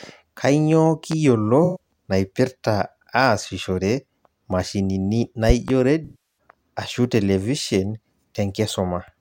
Kanyio kiyiolo naipirta aasishore mashinini naijo redio ashu televishen te nkisuma?